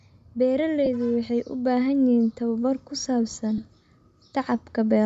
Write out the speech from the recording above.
Beeraleydu waxay u baahan yihiin tabobar ku saabsan tacabka